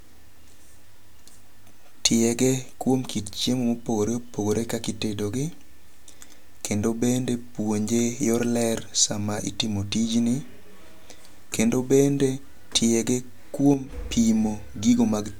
Tiege kuom kit chiemo mopogore opogore kaka itedo gi. Kendo bende puonje yor ler sama itimo tijni. Kendo bende tiege kuom pimo gigo mag